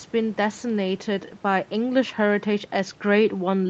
been designated by English Heritage as a Grade One